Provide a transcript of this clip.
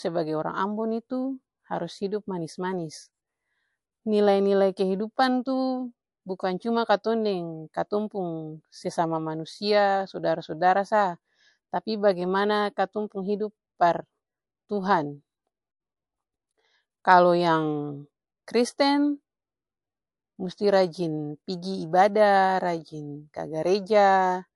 sebagai orang ambon itu harus hidup manis-manis. Nilai-nilai kehidupan tuh bukan cuma katong deng katong pung sesama manusia sodara-sodara sa, tapi bagimana katong pung hidup par tuhan. Kalu yang kristen musti rajin pigi ibada, rajin ka gareja,